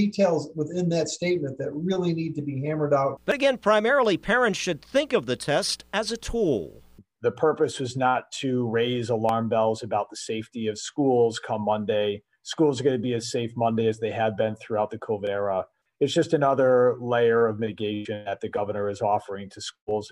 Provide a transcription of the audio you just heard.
details within that statement that really need to be hammered out. But again, primarily, parents should think of the test as a tool. The purpose was not to raise alarm bells about the safety of schools come Monday. Schools are going to be as safe Monday as they have been throughout the COVID era. It's just another layer of mitigation that the governor is offering to schools